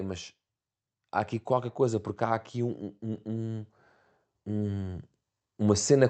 mas há aqui qualquer coisa, porque há aqui um, um, um, uma cena